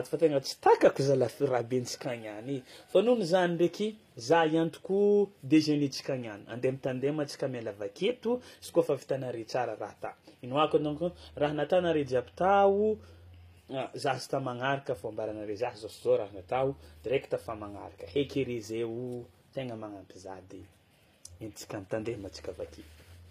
fa tegna tsy takako zalahy firahabentsika niany e fô nohon'izany ndraiky za hiantoko déjeuner-ntsika niany, andeha am'tendem antsika miala avy aketo izy kaofa vitanare tsara raha ata, ino akonanko, raha natare jiaby tao a- za sy ta magnaraka fao amabaranare za zao sy zao raha natao direkta fa magnaraka, haiky re zay o tegna magnampy za de entintsika am'tendem antsika avy ake.